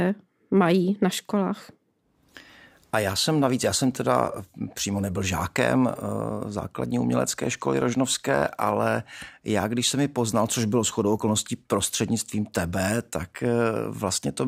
mají na školách. A já jsem navíc, já jsem teda přímo nebyl žákem eh, základní umělecké školy Rožnovské, ale já, když se mi poznal, což bylo shodou okolností prostřednictvím tebe, tak eh, vlastně to,